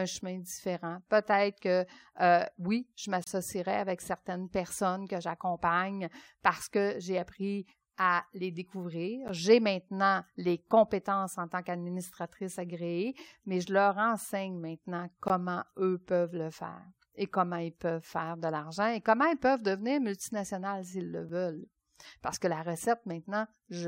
chemin différent. Peut-être que euh, oui, je m'associerais avec certaines personnes que j'accompagne parce que j'ai appris à les découvrir. J'ai maintenant les compétences en tant qu'administratrice agréée, mais je leur enseigne maintenant comment eux peuvent le faire et comment ils peuvent faire de l'argent et comment ils peuvent devenir multinationales s'ils le veulent. Parce que la recette maintenant, je